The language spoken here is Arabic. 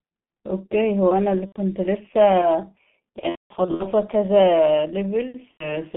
اوكي هو انا اللي كنت لسه يعني مخلصة كذا ليفل في في